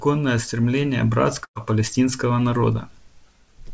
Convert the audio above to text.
законное стремление братского палестинского народа.